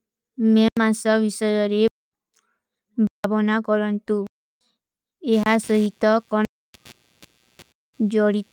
ମେରେ ମାନ୍ସା ଵିଶାରେବ ଭାଵନା କରନ୍ତୁ, ଏହା ସହୀତା କନା ଜଡିତା